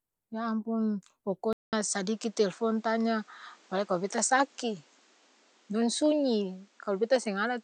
ya ampung pokonya sadiki telfon tanya padahal kalo beta saki, dong sunyi kalo beta seng ada